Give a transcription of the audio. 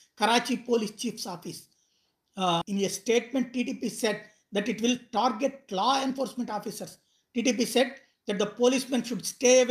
Karachi police chief's office in a statement TTP said that it will target law enforcement officers TTP said that the policemen should stay away